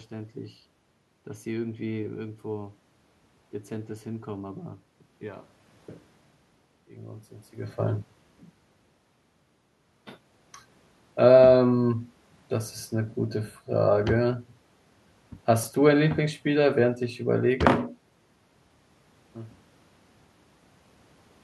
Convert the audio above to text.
selbstverständlich, dass sie irgendwie irgendwo dezentes Hinkommen, aber ja, gegen uns sind sie gefallen. Ähm, das ist eine gute Frage. Hast du einen Lieblingsspieler, während ich überlege? Hm.